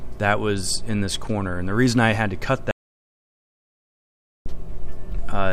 that was in this corner. And the reason I had to cut uh,